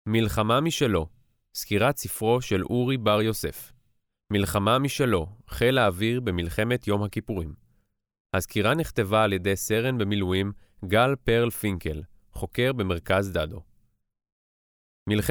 מלחמה משלו, סקירת ספרו של אורי בר יוסף. מלחמה משלו, חיל האוויר במלחמת יום הכיפורים. הסקירה נכתבה על ידי סרן במילואים גל פרל פינקל, חוקר במרכז דדו. מלחמת